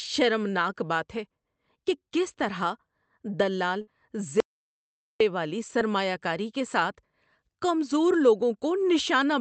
شرمناک بات ہے کہ کس طرح دلال والی سرمایہ کاری کے ساتھ کمزور لوگوں کو نشانہ